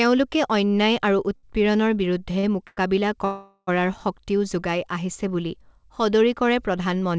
তেওঁলোকে অন্যায় আৰু উৎপীড়ণৰ বিৰুদ্ধে মোকাবিলা কৰাৰ শক্তিও যোগাই আহিছে বুলি সদৰি কৰে প্ৰধানমন্ত্ৰীয়ে।